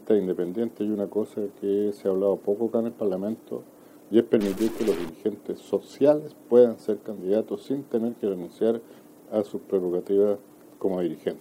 listas independientes y una cosa que se ha hablado poco acá en el Parlamento y es permitir que los dirigentes sociales puedan ser candidatos sin tener que renunciar a sus prerrogativas como dirigentes.